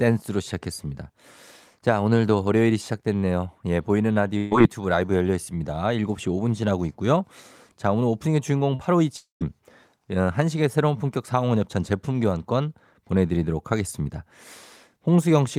댄스로 시작했습니다. 자, 오늘도 월요일이 시작됐네요. 예, 보이는 라디오 유튜브 라이브 열려 있습니다. 7시 5분 지나고 있고요. 자, 오늘 오프닝의 주인공 8527님. 예, 한식의 새로운 품격 상원협찬 제품 교환권 보내드리도록 하겠습니다. 홍수경 씨가